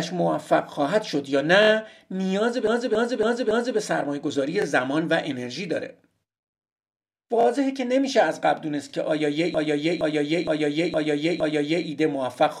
موفق خواهد شد یا نه نیاز به سرمایه گذاری زمان و انرژی داره واضحه که نمیشه از قبل دونست که آیا یه ایده موفق